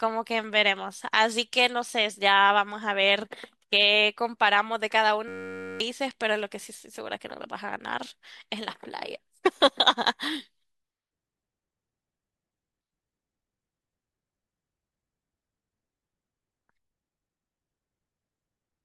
como que en veremos. Así que no sé, ya vamos a ver qué comparamos de cada uno países, pero lo que sí estoy segura que no lo vas a ganar es las playas.